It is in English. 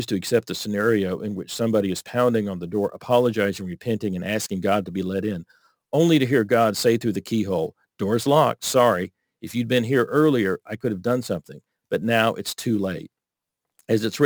to accept the scenario in which somebody is pounding on the door, apologizing, repenting, and asking God to be let in only to hear God say through the keyhole, Door's locked, sorry. If you'd been here earlier, I could have done something, but now it's too late. As it's